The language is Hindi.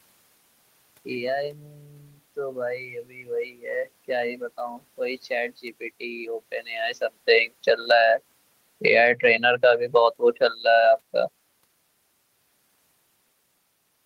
एआई में तो भाई अभी वही है क्या ही बताऊं वही chat GPT open AI something चल रहा है एआई ट्रेनर का भी बहुत वो चल रहा है आपका